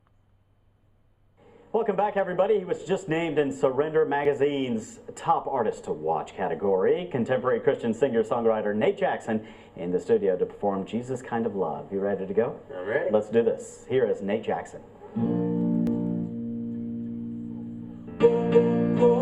Welcome back, everybody. He was just named in Surrender Magazine's Top Artist to Watch category. Contemporary Christian singer-songwriter Nate Jackson in the studio to perform Jesus Kind of Love. You ready to go? I'm ready. Let's do this. Here is Nate Jackson.